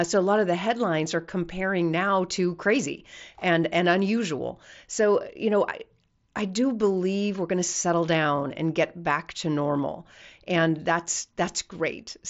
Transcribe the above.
so a lot of the headlines are comparing now to crazy and and unusual. So you know I, I do believe we're going to settle down and get back to normal, and that's that's great.